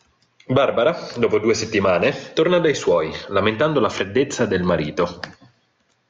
Barbara, dopo due settimane, torna dai suoi, lamentando la freddezza del marito.